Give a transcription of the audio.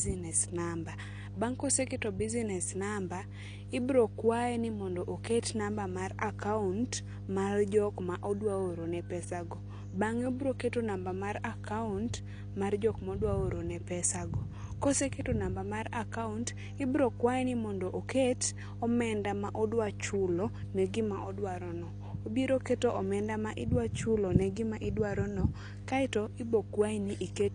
business number. Bang' koseketo business number, ibro kwaye ni mondo oket namba mar akaon,t mar jokma odwa orone pesago. Bang'e obroketo namba mar akaont mar jokmodwaorone pesago. Koseketo namba mar akaont, ibro kwaye ni mondo oket omenda ma odwachulo ne gima odwarono. Obiro keto omenda ma idwachulono ne gima idwarono, kaeto ibo kwayi ni iket